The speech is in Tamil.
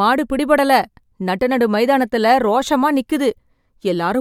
மாடு பிடிபடல.... நட்டநடு மைதானத்துல ரோஷமா நிக்குது... எல்லாரும்